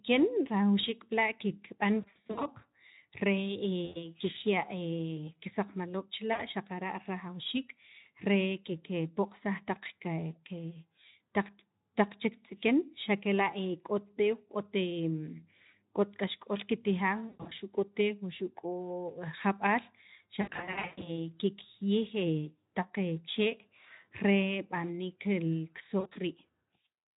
tz'iken rajawxiik b'la' kikb'an kisook re kikya' kisaqmaloob' chila' xaqara' rajawxiik re kikpoq'saj taq qe taq chek tz'iken, xa' kela' k'ot teew, k'ot k'axk'ool kiktijan, wa xu' k'o teew, wa xu' k'o jab'aal xaqara' kekjiyij taq che re rib'aniik taq kisook rii'.